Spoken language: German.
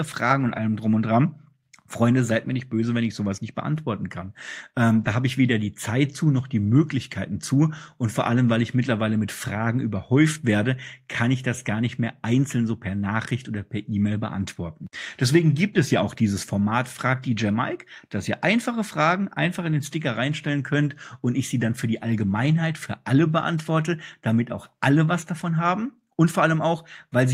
Fragen und allem drum und dran. Freunde, seid mir nicht böse, wenn ich sowas nicht beantworten kann. Ähm, da habe ich weder die Zeit zu noch die Möglichkeiten zu. Und vor allem, weil ich mittlerweile mit Fragen überhäuft werde, kann ich das gar nicht mehr einzeln so per Nachricht oder per E-Mail beantworten. Deswegen gibt es ja auch dieses Format Frag DJ Mike, dass ihr einfache Fragen einfach in den Sticker reinstellen könnt und ich sie dann für die Allgemeinheit, für alle beantworte, damit auch alle was davon haben und vor allem auch, weil